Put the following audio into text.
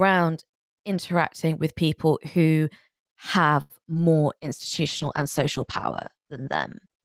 around interacting with people who have more institutional and social power than them.